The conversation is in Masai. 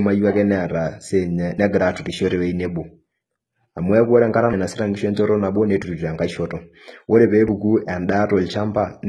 ake neeta siinye , negira aturisho tewuei nebo . Amu eeaku ore enkata nainosita nkishu enchoto nabo neturito enkae shoto . Ore peepuku endaa tolchamba ,